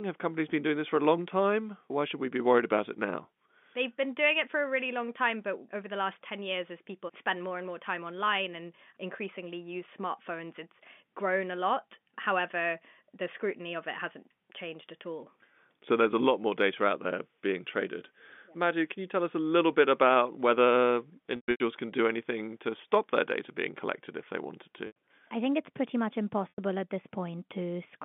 Have companies been doing this for a long time? Why should we be worried about it now? They've been doing it for a really long time, but over the last 10 years, as people spend more and more time online and increasingly use smartphones, it's grown a lot. However, the scrutiny of it hasn't changed at all. So there's a lot more data out there being traded. Madhu, can you tell us a little bit about whether individuals can do anything to stop their data being collected if they wanted to? I think it's pretty much impossible at this point to scrub